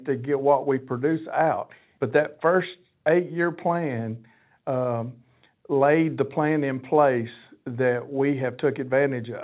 to get what we produce out. But that first eight year plan, um, laid the plan in place that we have took advantage of.